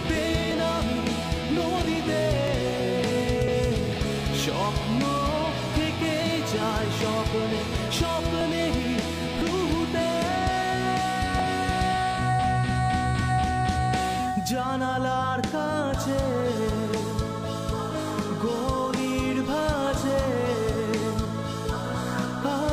জানালার কাছে গরির ভাজে আর